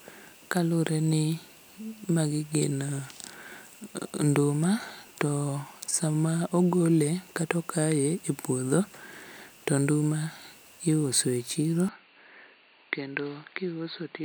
kaluwre ni magi gin nduma to sama ogole kata okaye e puodho to nduma iuso e chiro kendo kiuso